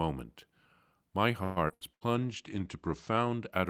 moment. My heart was plunged into profound